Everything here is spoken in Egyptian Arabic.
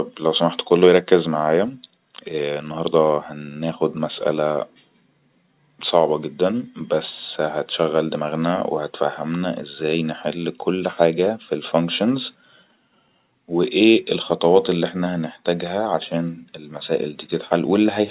لو سمحتم كله يركز معايا انهردة هناخد مسألة صعبة جدان بس هتشغل دماغنا وهتفهمنا ازاي نحل كل حاجه في الفنكشن واي الخطوات التي احنا هنحتاجها عشان المسائل ولي